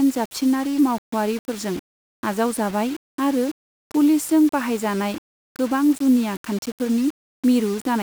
जाबसिनारि मावखआरिफोरजों आजावजाबाय आरो पुलिसजों बाहायजानाय गोबां जुनिया खान्थिफोरनि मिरु